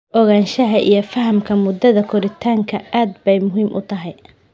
Ogaanshaha iyo fahamka muddada koritaanka aad bay muhiim u tahay.